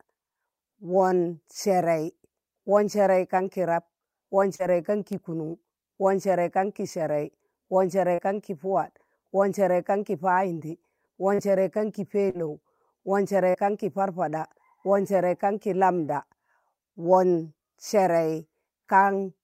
wọn serei. wọn serei kan kirap. wọn serei kan ki kunun. wọn serei kan ki serai. wọn sẹrẹị kan kị pụwa. wọn sẹrẹị kan kị payịndị. wọn sẹrẹị kan kị pẹlọụ. wọn sẹrẹị kan kị parpaɗa. wọn serei kan ki lambɗa. wọn serei kan